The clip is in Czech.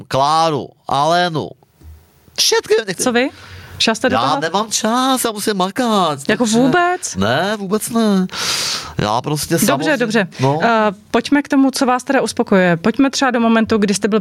Kláru, Alenu, všetky. Některý. Co vy? Čas já nemám čas, já musím makat. Jako takže... vůbec? Ne, vůbec ne. Já prostě Dobře, samozřejmě... dobře. No. Uh, pojďme k tomu, co vás teda uspokojuje. Pojďme třeba do momentu, kdy jste byl